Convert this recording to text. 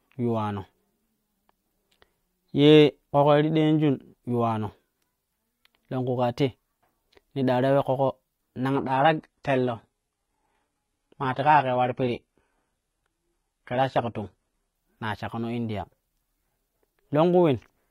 yuwano, ye ƙoƙo ye ti ɗeenjun yuwano longku kaa te ne ɗa ta ule ƙoƙo nang ɗa ta telno maa teka ya ke ular piri ke ta shak tong, na shakono india, longku ulen